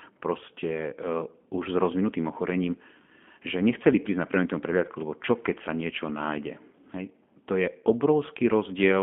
proste už s rozvinutým ochorením, že nechceli prísť na preventívnu prehliadku, lebo čo keď sa niečo nájde. Hej. To je obrovský rozdiel